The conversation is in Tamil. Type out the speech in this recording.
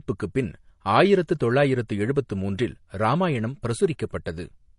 உழைப்புக்குப் பின் ஆயிரத்து தொள்ளாயிரத்து எழுபத்து மூன்றில் ராமாயணம் பிரசுரிக்கப்பட்டது.